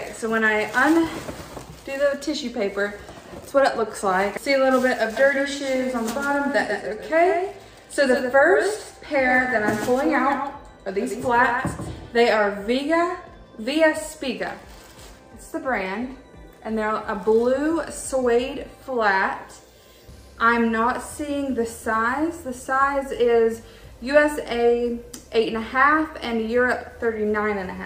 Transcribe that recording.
so when I undo the tissue paper, that's what it looks like. See a little bit of dirty shoes on the bottom, that is okay. So the first pair that I'm pulling out are these flats. They are Viga, Via Spiga. It's the brand. And they're a blue suede flat. I'm not seeing the size. The size is USA eight and a half and Europe 39 and a